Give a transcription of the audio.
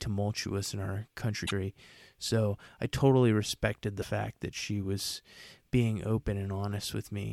tumultuous in our country's history. So I totally respected fact that she was being open and honest with me